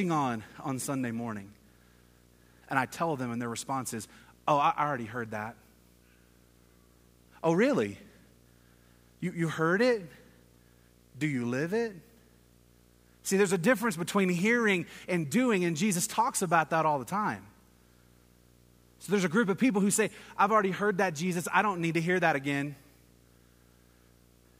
on on Sunday morning? And I tell them, and their response is, Oh, I already heard that. Oh, really? You, you heard it? Do you live it? See, there's a difference between hearing and doing, and Jesus talks about that all the time. So there's a group of people who say, I've already heard that, Jesus. I don't need to hear that again. And